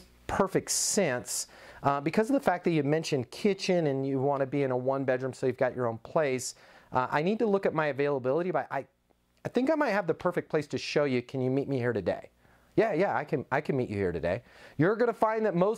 perfect sense uh, because of the fact that you mentioned kitchen and you want to be in a one bedroom so you've got your own place. Uh, I need to look at my availability, but I, I think I might have the perfect place to show you. Can you meet me here today? yeah, yeah, I can, I can meet you here today. You're gonna find that most